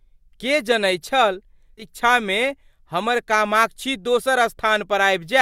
के जनैत छल परीक्षामे हमर कामाक्षी दोसर स्थान पर आबि